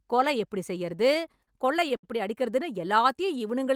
கொலை எப்டி செய்றது, கொள்ளை எப்டி அடிக்கறதுன்னு எல்லாத்தையும் இவனுங்களே